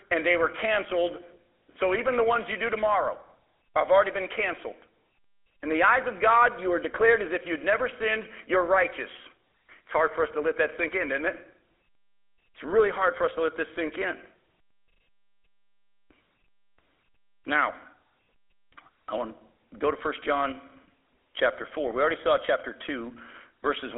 and they were canceled. So even the ones you do tomorrow have already been canceled. In the eyes of God, you are declared as if you'd never sinned, you're righteous. It's hard for us to let that sink in, isn't it? It's really hard for us to let this sink in. Now, I want to go to 1 John chapter 4. We already saw chapter 2, verses